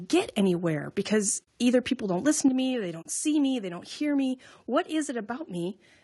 get anywhere because either people don't listen to me, they don't see me, they don't hear me. What is it about me